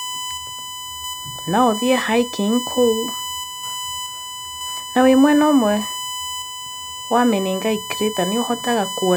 no ũthiĩ hiking kũu. Na wĩ mwena ũmwe wa Menengai Crater nĩ wonaga